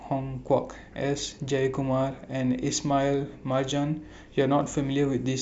Hong Kwok S Jayakumar and Ismail Marjan YOU Are not familiar with These